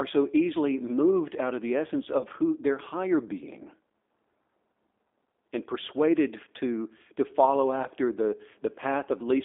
so easily moved out of the essence of who their higher being and persuaded to, to follow after the, the path of least